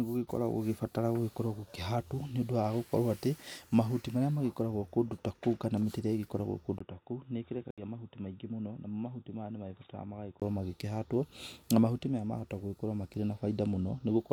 gũgĩkoragwo gũgĩbatara gũkorwo gũkĩhatwo nĩ ũndũ wa gũkorwo atĩ, mahuti marĩa magĩkoragwo kũndũ ta kũu kana mĩtĩ ĩrĩa ĩgĩkoragwo kũndũ ta kũu nĩ ĩrekagia mahuti maingĩ mũno na mo mahuti maya nĩ mebutaga magagĩkorwo makĩhatwo na mahuti maya mahota gũkorwo na bainda mũno nĩgũkorwo